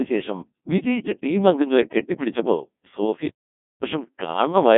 ശേഷം, വിജയിച്ച ടീമംഗങ്ങളെ കെട്ടിപ്പിടിച്ചപ്പോ സോഫിയയുടെ സന്തോഷം കാണണമായിരുന്നു.